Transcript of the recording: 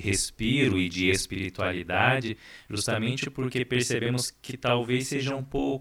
respiro e de espiritualidade, justamente porque percebemos que talvez sejam poucos